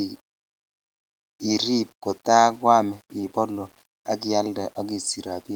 akirip kota korur ak ialde ak isich